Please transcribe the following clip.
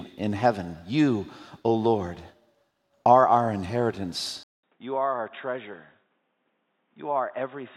in heaven. You, O Lord, are our inheritance. You are our treasure. You are everything,